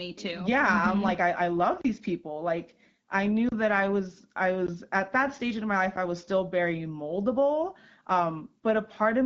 me to. Yeah, mm-hmm. I'm like, I, I love these people. Like I knew that I was I was at that stage in my life, I was still very moldable. Um, but a part of